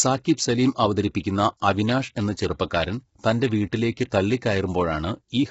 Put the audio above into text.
സാക്കിബ് സലീം അവതരിപ്പിക്കുന്ന അവിനാഷ് എന്ന ചെറുപ്പക്കാരൻ തൻ്റെ വീട്ടിലേക്ക് തള്ളിക്കയറുമ്പോഴാണ് ഈ